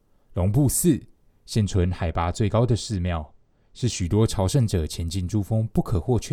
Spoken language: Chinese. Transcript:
——龙布寺。现存海拔最高的寺庙，是许多朝圣者前进珠峰不可或缺